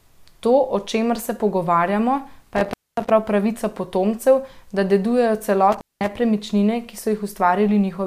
To, o čemer se pogovarjamo, pravica potomcev, da dedujejo celotne nepremičnine, ki so jih ustvarili njihovi